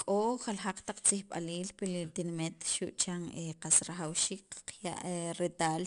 k'o jaljaq taq tzijb'aliil pil tinimet xu' chan qas rajawxiik qaya' retal